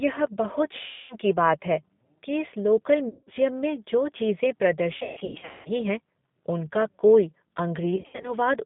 यह बहुत शर्म की बात है कि इस लोकल म्यूजियम में जो चीज़ें प्रदर्शित की जा रही हैं उनका कोई अंग्रेजी अनुवाद